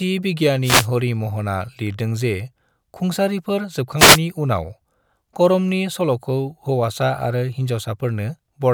बिगियानि हरि म'हनआ लिरदों जे खुंसारिफोर जोबखांनायनि उनाव, करमनि सल'खौ हौवासा आरो होनजावसाफोरनो